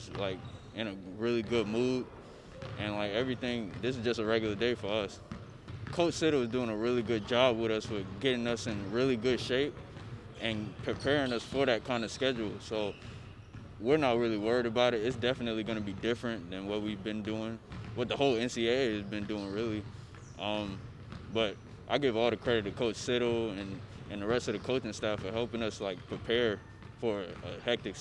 like in a really good mood. And like everything, this is just a regular day for us. Coach Siddle is doing a really good job with us with getting us in really good shape and preparing us for that kind of schedule. So we're not really worried about it. It's definitely going to be different than what we've been doing, what the whole NCAA has been doing, really. Um, but I give all the credit to Coach Siddle and, and the rest of the coaching staff for helping us like prepare for a hectic